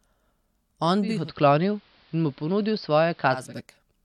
On bi jih odklonil in mu ponudil svoje Kazbek.